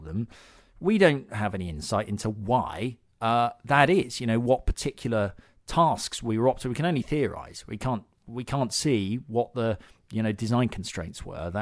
them we don't have any insight into why uh, that is. You know, what particular tasks we were up to. We can only theorize. We can't we can't see what the you know design constraints were